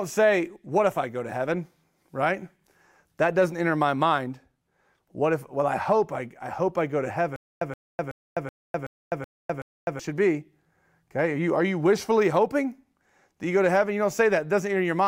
say, What if I go to heaven? Right? That doesn't enter my mind. What if, well, I hope I, I hope I go to heaven. should be? Okay, are you, are you wishfully hoping that you go to heaven? You don't say that. It doesn't enter your